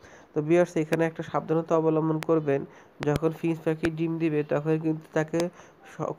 তো বিয়ার্স এখানে একটা সাবধানতা অবলম্বন করবেন যখন ফিঞ্চ পাখি ডিম দিবে তখন কিন্তু তাকে